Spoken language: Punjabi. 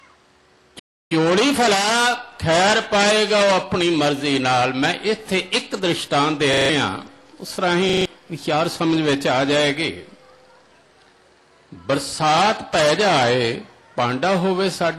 ਚੋਲੀ ਫੈਲਾ ਖੈਰ ਪਾਏਗਾ ਉਹ ਆਪਣੀ ਮਰਜ਼ੀ ਨਾਲ ਮੈਂ ਇੱਥੇ ਇੱਕ ਦ੍ਰਿਸ਼ਟਾਂਤ ਦੇ ਦਿਆਂ ਉਸ ਰਾਹੀਂ ਵਿਚਾਰ ਸਮਝ ਵਿੱਚ ਆ ਜਾਏਗੀ ਬਰਸਾਤ ਪੈ ਜਾਏ ਪਾਂਡਾ ਹੋਵੇ ਸਾਡਾ